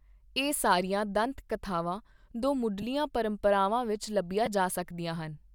ਇਹ ਸਾਰੀਆਂ ਦੰਤ ਕਥਾਵਾਂ ਦੋ ਮੁੱਢਲੀਆਂ ਪਰੰਪਰਾਵਾਂ ਵਿੱਚ ਲੱਭੀਆਂ ਜਾ ਸਕਦੀਆਂ ਹਨ।